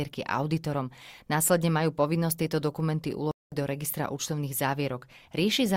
auditorom. Následne majú povinnosť tieto dokumenty uložiť do registra účtovných závierok. Rieši